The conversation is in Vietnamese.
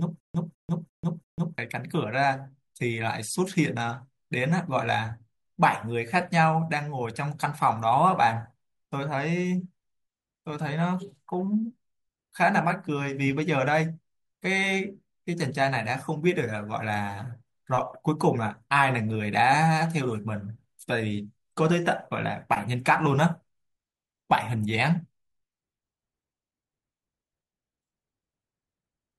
cái cánh cửa ra thì lại xuất hiện à, đến à, gọi là bảy người khác nhau đang ngồi trong căn phòng đó á bạn. Tôi thấy tôi thấy nó cũng khá là mắc cười vì bây giờ đây cái cái chàng trai này đã không biết được là gọi là rõ, cuối cùng là ai là người đã theo đuổi mình tại vì có tới tận gọi là bảy nhân cách luôn á bảy hình dáng